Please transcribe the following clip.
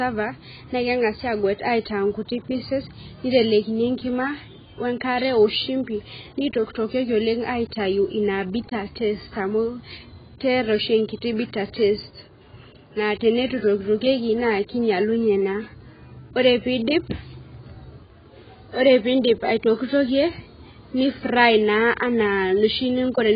cassava, na keng'asi aguet aitaa nkutiti pieces, nitelekini enkima wenkare oshimbi, nitoktokieki oleng aitayu ina bitter test amu keeta oshi enkiti bitter test. Naa tenitu itoktokieki naa kinyalunye naa. Ore pidip aitokitokie ni fry naa enaa enoshi ninko teni